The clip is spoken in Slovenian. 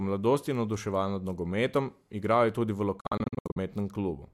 mladosti navduševal nad nogometom, igral je tudi v lokalnem nogometnem klubu.